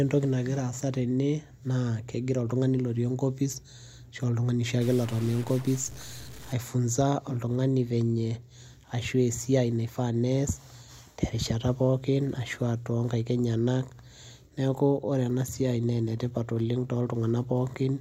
entoki nagira aasa tene naa kegira oltungani otii enkopis ashu oltungani oshiake lotamoo enkopis. aifunsa oltungani fenye, ashu esiai naifaa nees terishata pookin, ashu aa too nkik enyenak, neeku ore ena siai naa ene tipat oleng tooltunganak pookin.